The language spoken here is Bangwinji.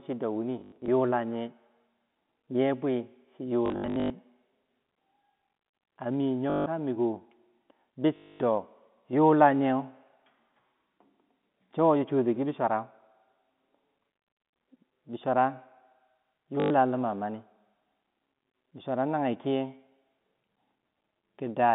chido wini yulanye, ye bwe chi yulanye? A mi njom ka miko bi chindo yulanye, so wo si choti kibi bisura bisura yula nima mani bisura nang kiye ki da